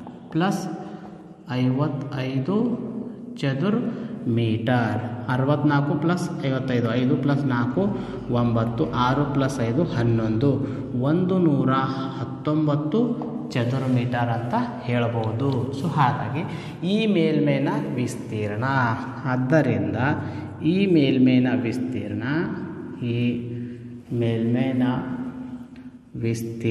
plus ಐವತ್ತೈದು ಚದುರ್ metre ಅರವತ್ತ್ನಾಲ್ಕು plus ಐವತ್ತೈದು ಐದು ಪ್ಲಸ್ ನಾಲ್ಕು ಒಂಬತ್ತು ಆರು ಪ್ಲಸ್ ಐದು ಹನ್ನೊಂದು ಒಂದು ನೂರ ಹತ್ತೊಂಬತ್ತು ಚದುರ ಮೀಟರ್ ಅಂತ ಹೇಳ್ಬೋದು ಸೊ ಹಾಗಾಗಿ ಈ ಮೇಲ್ಮೇನ ವಿಸ್ತೀರ್ಣ ಆದ್ದರಿಂದ ಈ ಮೇಲ್ಮೇನ ವಿಸ್ತೀರ್ಣ ಈ ಮೇಲ್ಮೇನ ವಿಸ್ತೀರ್ಣ